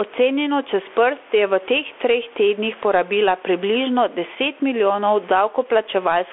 Ocenjeno čez prst je v teh treh tednih porabila približno deset milijonov davkoplačevalskega